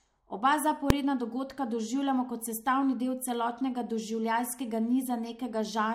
oba zaporedna dogodka doživljamo kot sestavni del celotnega doživljajskega niza nekega